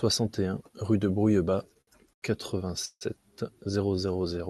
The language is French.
soixante et un rue de Brouillebas, quatre-vingt-sept, zéro zéro zéro